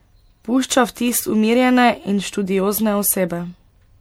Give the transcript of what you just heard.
Pušča vtis umirjene in študiozne osebe.